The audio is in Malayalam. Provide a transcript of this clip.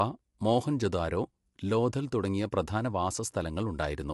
മോഹൻജൊദാരോ, ലോഥൽ തുടങ്ങിയ പ്രധാന വാസസ്ഥലങ്ങൾ ഉണ്ടായിരുന്നു.